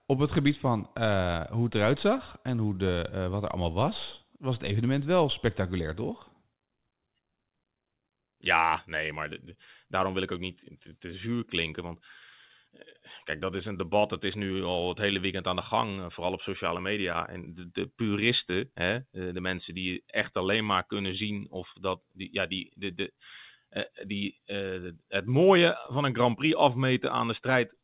op het gebied van hoe het eruit zag en hoe de, wat er allemaal was, was het evenement wel spectaculair, toch? Ja, nee, maar daarom wil ik ook niet te, te zuur klinken. Want Kijk, dat is een debat. Het is nu al het hele weekend aan de gang. Eh, vooral op sociale media. En de, de puristen, hè, eh, de mensen die echt alleen maar kunnen zien of dat. Die, ja, die, de, de, eh, die het mooie van een Grand Prix afmeten aan de strijd